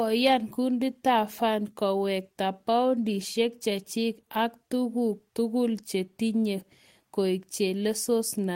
Kagoyan kundit ab FARC kowekta pundukishiek chechik ak tuguk tugul chetinye keiak chelesosnatet.